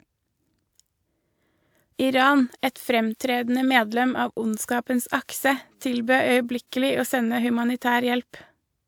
Iran, et fremtredende medlem av ondskapens akse , tilbød øyeblikkelig å sende humanitær hjelp.